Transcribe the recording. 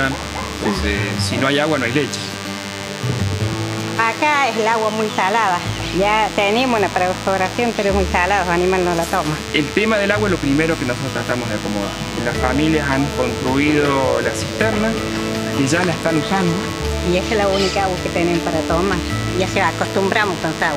Entonces, si no hay agua, no hay leche. Acá es el agua muy salada. Ya tenemos una preparación, pero es muy salada, los animales no la toman. El tema del agua es lo primero que nosotros tratamos de acomodar. Las familias han construido la cisterna que ya la están usando. Y esa es la única agua que tienen para tomar. Ya se acostumbramos con esa